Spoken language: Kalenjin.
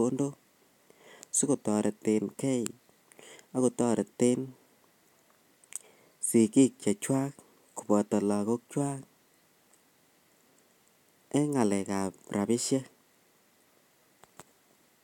chepkondok sikotoretange akotoreten sikiik chechwak koboto lokokwak en ng'alekab rabishek,